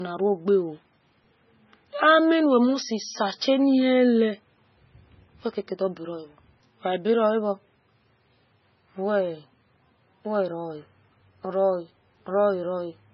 na unego amiuwesesachinie wekakedun birovo webirov weroe roe roe roe